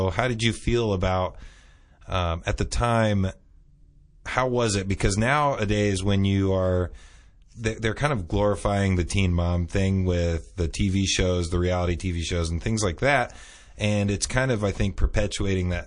how did you feel about um, at the time? How was it? Because nowadays, when you are they're kind of glorifying the teen mom thing with the TV shows, the reality TV shows, and things like that and it's kind of I think perpetuating that